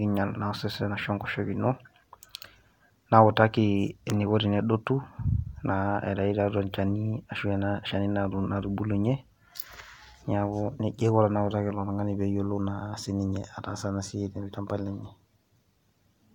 nikinyel osesen ashu enkoshoke ,nautaki eneiko tenedotu naa aitayu naa tiatua olchani ashu ena shani natubulunye neeku nejia aiko teneutaki ele tungani enasiai pee eyiolou ataasa ena siai siininye tolchampa lenye.